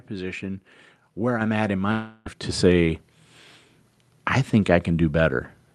position where I'm at in my to say, I think I can do better.